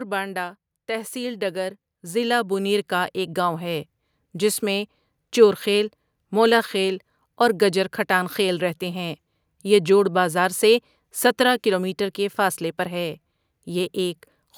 چوربانڈہ تحصیل ڈگر ضلع بونیر کاایک گاؤں ہے جس میں چورخیل مولاخیل اورگجر کھٹان خیل رہتےھیں یہ جوڑبازارسے سترہ کلومیٹڑ کےفاصلے پرہے یہ ایک